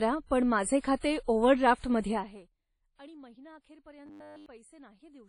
करा, पण माझे खाते ओव्हरड्राफ्टमध्ये आहे आणि महिना अखेरपर्यंत मी पैसे नाही देऊ